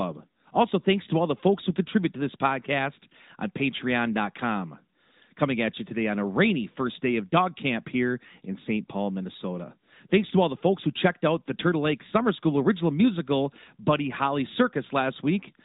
Club. Also, thanks to all the folks who contribute to this podcast on patreon.com. Coming at you today on a rainy first day of dog camp here in St. Paul, Minnesota. Thanks to all the folks who checked out the Turtle Lake Summer School original musical, Buddy Holly Circus, last week.